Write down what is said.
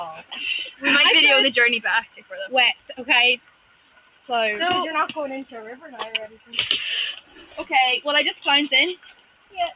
fall. We might I video the journey back if we're lucky. Wet, okay. So, so you're not going into a river now or anything. Okay, well I just climbed in. Yeah.